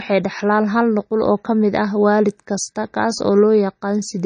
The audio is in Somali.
waxay dhaxlaan hal nuqul oo ka mid ah waalid kasta, kaas oo loo yaqaan side.